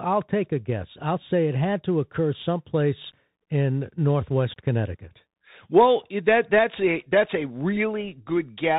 I'll take a guess. I'll say it had to occur someplace in northwest Connecticut. Well, that that's a that's a really good guess.